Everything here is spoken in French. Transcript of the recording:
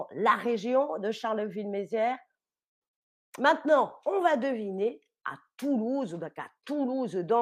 la région de Charleville-Mézières. Maintenant, on va deviner Toulouse, donc à Toulouse, dans